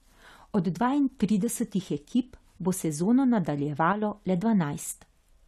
Od dvaintridesetih ekip bo sezono nadaljevalo le dvanajst.